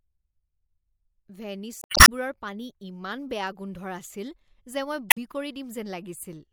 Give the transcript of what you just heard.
ভেনিচৰ কেনেলবোৰৰ পানী ইমান বেয়া গোন্ধৰ আছিল যে মই বমি কৰি দিম যেন লাগিছিল।